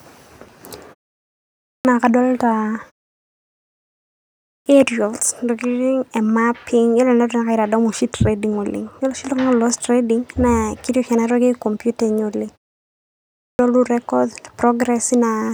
naake kadolta arials ntokitin e mapping, iyiolo ena naake itadamu oshi trading oleng'. Iyiolo oshi iltung'anak loas traading, naa keti oshi enatoki komputa enye oleng'. naitodolu records, progress enye ina